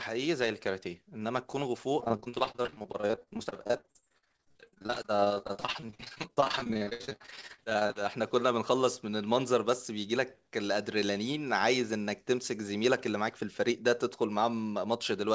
حقيقي زي الكاراتيه انما الكونغ فو انا كنت بحضر مباريات مسابقات لا ده ده طحن طحن يا باشا ده ده احنا كنا بنخلص من المنظر بس بيجي لك الادرينالين عايز انك تمسك زميلك اللي معاك في الفريق ده تدخل معاه م- ماتش